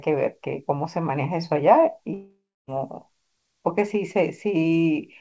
que ver que cómo se maneja eso allá cómo, porque si se, si,